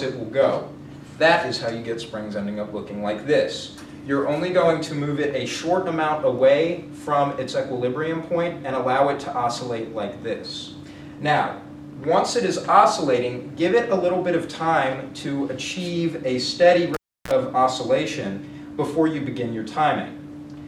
it will go. That is how you get springs ending up looking like this. You're only going to move it a short amount away from its equilibrium point and allow it to oscillate like this. Now, once it is oscillating, give it a little bit of time to achieve a steady of oscillation before you begin your timing.